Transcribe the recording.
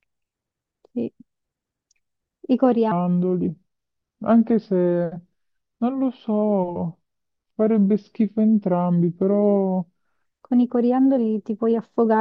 Sì, i coriandoli. Anche se, non lo so, farebbe schifo entrambi, però con i coriandoli ti puoi affogare,